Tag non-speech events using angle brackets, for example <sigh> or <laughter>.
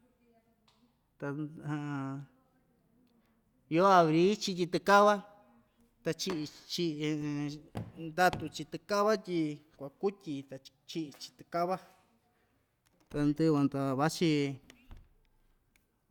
ta <hesitation> yoo abri chityi tɨkava ta chi'i chi'i <hesitation> <noise> ndatu‑chi tɨkava tyi kuakutyi ta <unintelligible> chi'i‑chi tɨkava ta ndɨ'ɨ van ta vachi